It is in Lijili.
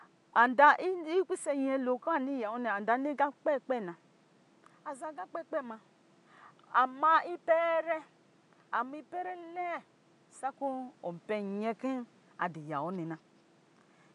ada ni aqa kpɛkpɛ na aza aqa kpɛkpɛ na ama ipɛrɛ, ipɛrɛ lɛɛ sakɔ ɔupɛ nyɛ kɔ adɔ yawa nɛna